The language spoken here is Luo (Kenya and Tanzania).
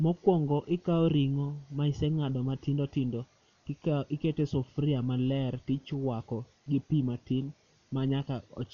Mokuongo ikawo ring'o ma iseng'ado matindo tindo, iketo e sufuria malrer to ichuako gi pi matin manyaka